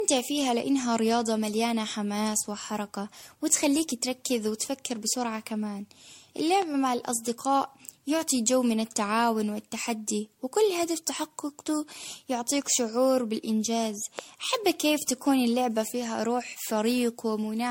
فيها لأنها رياضة مليانة حماس وحركة، وتخليك تركز وتفكر بسرعة كمان، اللعب مع الأصدقاء يعطي جو من التعاون والتحدي، وكل هذا التحقق يعطيك شعور بالإنجاز، حبة كيف تكون اللعبة فيها روح فريق ومنافسة